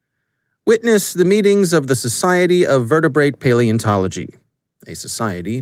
Witness the meetings of the Society of Vertebrate Paleontology, a society